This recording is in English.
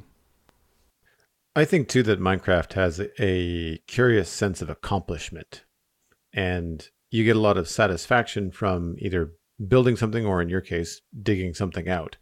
I think too that Minecraft has a curious sense of accomplishment, and you get a lot of satisfaction from either building something or, in your case, digging something out.